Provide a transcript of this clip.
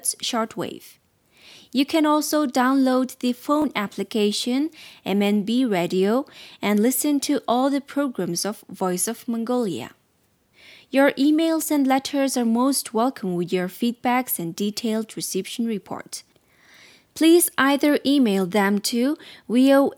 shortwave. You can also download the phone application MNB Radio and listen to all the programs of Voice of Mongolia. Your emails and letters are most welcome with your feedbacks and detailed reception report. Please either email them to vom